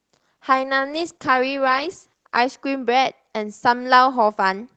hainanese curry rice ice cream bread and Sam Lau Hor Fun